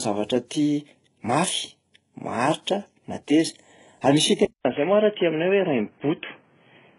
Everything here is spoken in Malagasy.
zavatra tia mafy, maharitra, mateza, ary misy fitenenana zay moa ary aty aminay hoe "rainiboto".